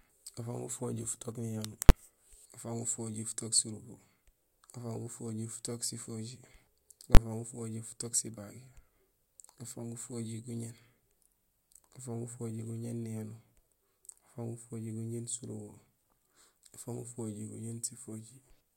gafang gufojiir futook niyanuur, gafang gufojiir futook surubo, gafang gufojiir futook sifojiir, gafang gufojiir futook sibagiir, gafang gufojiir guñéén, gafang gufojiir guñéén niyanuur, gafang gufojiir guñéén surubo, gafang gufojiir guñéén sifojiir,